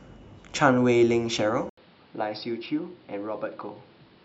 Chan Wei Ling Cheryl Lai Siu Chiu and Robert Goh